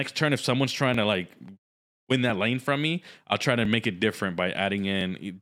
next turn, if someone's trying to like win that lane from me, I'll try to make it different by adding in